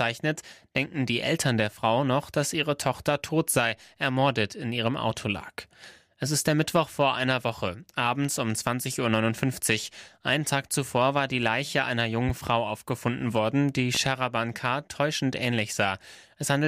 aufzeichnet, denken die Eltern der Frau noch, dass ihre Tochter tot sei, ermordet in ihrem Auto lag. Es ist der Mittwoch vor einer Woche, abends um 20.59 Uhr. Einen Tag zuvor war die Leiche einer jungen Frau aufgefunden worden, die Sharaban K. täuschend ähnlich sah. Es handelt